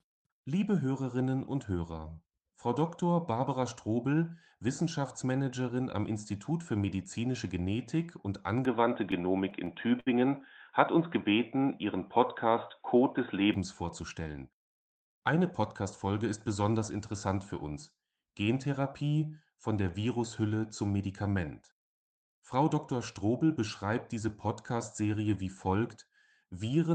Liebe Hörerinnen und Hörer, Frau Dr. Barbara Strobel, Wissenschaftsmanagerin am Institut für medizinische Genetik und angewandte Genomik in Tübingen, hat uns gebeten, ihren Podcast Code des Lebens vorzustellen eine Podcast-Folge ist besonders interessant für uns. Gentherapie von der Virushülle zum Medikament. Frau Dr. Strobel beschreibt diese Podcast-Serie wie folgt. Viren